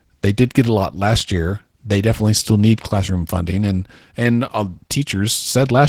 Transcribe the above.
they did get a lot last year. They definitely still need classroom funding, and and uh, teachers said last